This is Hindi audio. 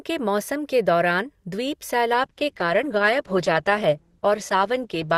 के मौसम के दौरान द्वीप सैलाब के कारण गायब हो जाता है, और सावन के